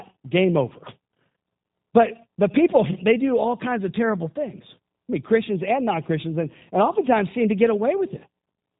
game over. But but people, they do all kinds of terrible things. I mean, Christians and non-Christians, and, and oftentimes seem to get away with it.